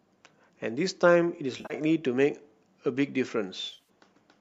and this time it is likely to make a big difference